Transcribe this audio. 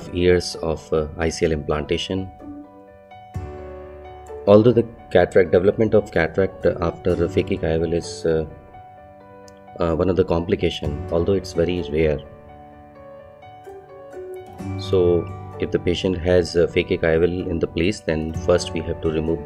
years of uh, ICL implantation. Although the cataract development of cataract after phakic IOL is uh, uh, one of the complication, although it's very rare. So if the patient has a phakic IOL in the place then first we have to remove